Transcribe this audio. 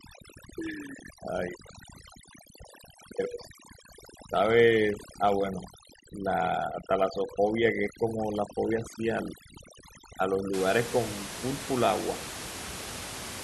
ay, pero sí. ¿Sabes? Ah, bueno, la talasofobia, que es como la fobia así al- a los lugares con full, full agua.